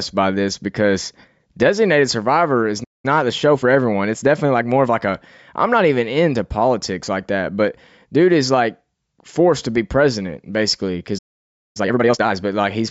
by this because Designated Survivor is not the show for everyone. It's definitely like more of like a I'm not even into politics like that, but dude is like forced to be president basically because like everybody else dies, but like he's